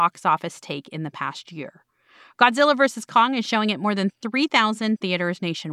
box office take in the past year. Godzilla vs. Kong is showing at more than 3,000 theaters